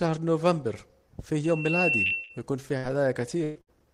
شهر نوفمبر، فيه يوم ميلادي وبيكون فيه هدايا كتير